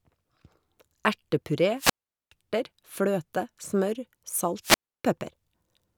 Ertepuré erter, fløte, smør, salt og pepper.